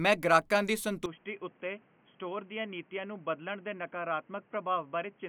ਮੈਂ ਗ੍ਰਾਹਕਾਂ ਦੀ ਸੰਤੁਸ਼ਟੀ ਉੱਤੇ ਸਟੋਰ ਦੀਆਂ ਨੀਤੀਆਂ ਨੂੰ ਬਦਲਣ ਦੇ ਨਕਾਰਾਤਮਕ ਪ੍ਰਭਾਵ ਬਾਰੇ